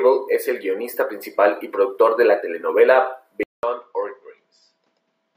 Gable es el guionista principal y productor de la telenovela "Beyond Our Dreams".